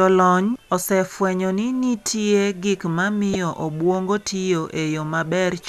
Jolonys osefwenyo ni nitie gik ma miyo obwongo tiyo e yo maber